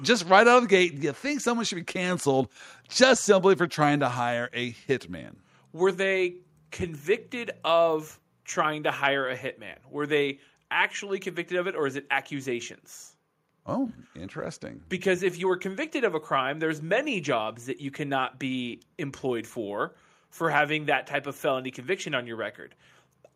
just right out of the gate, you think someone should be canceled just simply for trying to hire a hitman. Were they convicted of trying to hire a hitman? Were they actually convicted of it, or is it accusations? Oh, interesting. Because if you were convicted of a crime, there's many jobs that you cannot be employed for for having that type of felony conviction on your record.